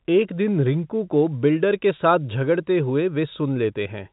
एक दिन रिंकू को बिल्डर के साथ झगड़ते हुए वे सुन लेते हैं।